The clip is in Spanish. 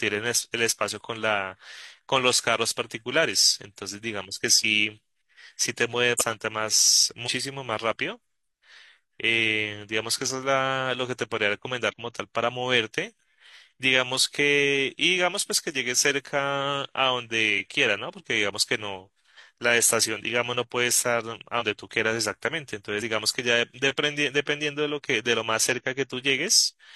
el, es- el espacio con la, con los carros particulares. Entonces, digamos que sí, sí te mueves bastante más, muchísimo más rápido. Eh, digamos que eso es la- lo que te podría recomendar como tal para moverte. Digamos que, y digamos pues que llegue cerca a donde quiera, ¿no? Porque digamos que no, la estación, digamos, no puede estar a donde tú quieras exactamente. Entonces, digamos que ya de- dependi- dependiendo de lo que, de lo más cerca que tú llegues,